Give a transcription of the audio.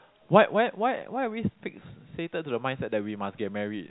why why why why are we fixated to the mindset that we must get married